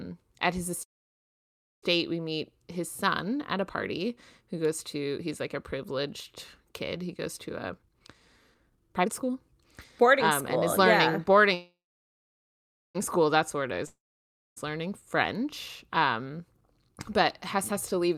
at his estate, we meet his son at a party who goes to, he's like a privileged kid. He goes to a private school boarding um, school and is learning yeah. boarding school that's what i was is learning french um, but hess has to leave